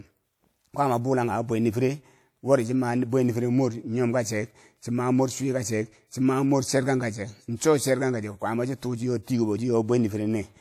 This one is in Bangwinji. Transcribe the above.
kwaama bonglang kanghe bibwo nifire wo ri chima mur nyam ka chek chima mur chwika chek chimi murchirkan ka chek cherkanga chago kwaa ma choto choyo tako be wo cho nyo be bwe nifirreni ne